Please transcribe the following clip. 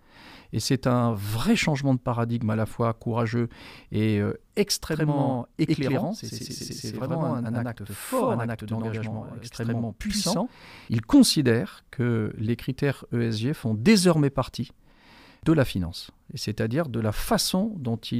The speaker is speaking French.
et c'est un vrai changement de paradigme à la fois courageux et euh, extrêmement éclairant. C'est vraiment un, acte fort, un acte d'engagement extrêmement puissant. ils considèrent que les critères ESG font désormais partie de la finance, c'est-à-dire de la façon dont il